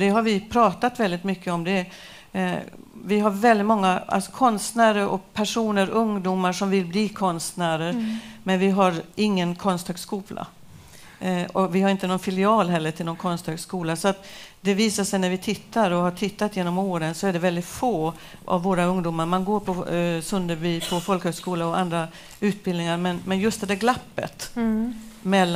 det har vi pratat väldigt mycket om. Det eh, vi har väldigt många alltså konstnärer och personer, ungdomar som vill bli konstnärer, mm. men vi har ingen konsthögskola. Eh, och vi har inte någon filial heller till någon konsthögskola. Så att det visar sig när vi tittar och har tittat genom åren så är det väldigt få av våra ungdomar. Man går på eh, Sunderby på folkhögskola och andra utbildningar, men, men just det där glappet. Mm mellan